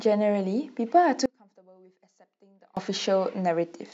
generally people are too official narrative